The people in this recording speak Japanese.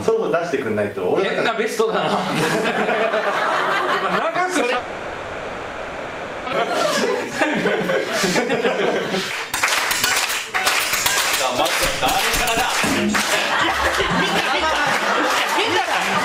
ん、そろそろ出してくんないと俺変なベストだな 長くまず誰からだ